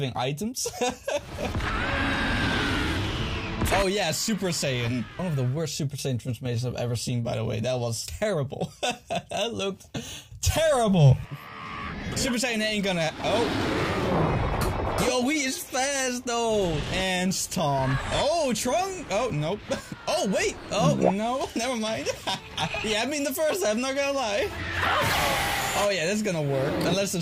items. oh yeah, Super Saiyan. One of the worst Super Saiyan transformations I've ever seen, by the way. That was terrible. that looked terrible. Super Saiyan ain't gonna... Oh. Yo, we is fast though. And Tom. Oh, trunk. Oh, nope. Oh, wait. Oh, no. Never mind. yeah, I mean the first, I'm not gonna lie. Oh yeah, that's gonna work. Unless it's